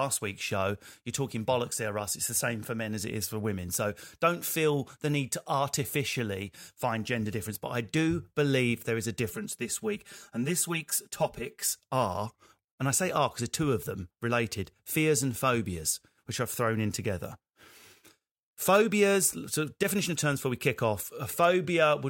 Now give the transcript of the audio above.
last week's show, you're talking bollocks there, Russ. It's the same for men as it is for women. So don't feel the need to artificially find gender difference. But I do believe there is a difference this week. And this week's topics are, and I say are because there are two of them related fears and phobias, which I've thrown in together. Phobias, so definition of terms before we kick off. A phobia would